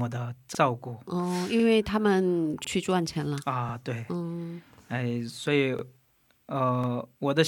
母的照顾哦，因为他们去赚钱了啊，对，嗯，哎，所以，呃，我的